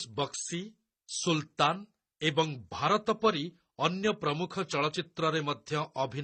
ବକ୍ସି', 'ସୁଲ୍‍ତାନ୍‍‍' ଏବଂ 'ଭାରତ' ପରି ଅନ୍ୟ ପ୍ରମୁଖ ଚଳଚ୍ଚିତ୍ରରେ ମଧ୍ୟ ଅଭିନୟ